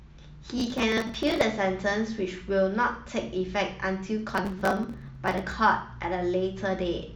he can appeal the sentence which will not take effect until confirmed by the court at a later date